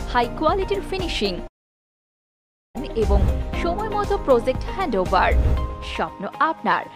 high কোয়ালিটির finishing এবং সময় মতো প্রজেক্ট হ্যান্ডওভার স্বপ্ন আপনার